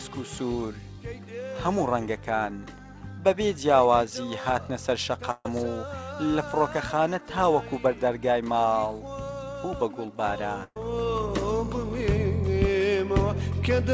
کەسک و سوور هەموو ڕەنگەکان بەبێ جیاوازی هاتنە سەر شەقام و لە فڕۆکەخانە تاوەکو بەردەرگای ماڵ. بوو بە گوڵباران کە دڵ